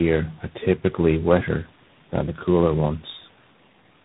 year are typically wetter than the cooler ones.